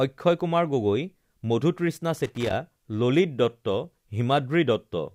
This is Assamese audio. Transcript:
অক্ষয় কুমাৰ গগৈ, মধুতৃষ্ণা চেতিয়া, ললিত দত্ত, হিমাদ্ৰী দত্ত